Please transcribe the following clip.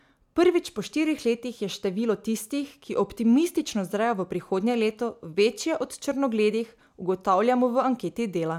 Prvič po štirih letih je število tistih, ki optimistično zrejo v prihodnje leto, večje od črnogledih, ugotavljamo v anketi Dela.